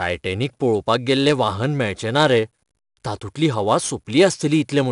Titanic पळोवपाक गेल्लें वाहन मेळचे ना रे, तातूंतली हवा सोंपली आसतली इतले